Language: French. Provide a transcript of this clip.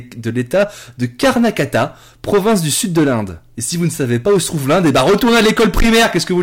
de l'état de Karnakata, province du sud de l'Inde. Et si vous ne savez pas où se trouve l'Inde, et eh bah ben, retournez à l'école primaire, qu'est-ce que vous